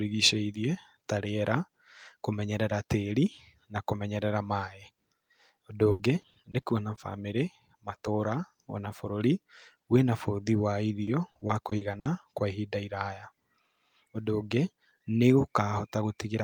matũrigicĩirie ta rĩera, kũmenyerera tĩri na kũmenyerera maaĩ. Ũndũ ũngĩ, nĩ kwona bamĩrĩ, matũũra ona bũrũri wĩna bũthi wa irio wa kũigana kwa ihinda iraya. Ũndũ ũngĩ, nĩ gũkahota gũtigĩra